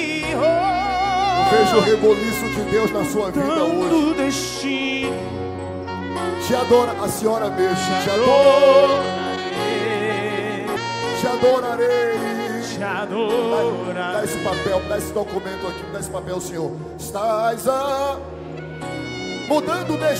Oh, vejo o reboliço de Deus na sua vida hoje. destino. Te adora a senhora mesmo. Te adorarei. Te adorarei. Te adorarei. Dá, dá esse papel, dá esse documento aqui, dá esse papel, Senhor. Estás a... mudando